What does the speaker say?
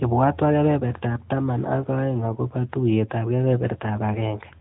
Ibwatwa kebebertap taman aka aeng akobo tuiyetap kebebertap agenge.